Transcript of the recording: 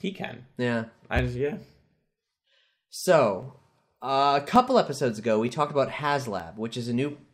he can. Yeah. I just, yeah. So, uh, a couple episodes ago, we talked about HasLab, which is a new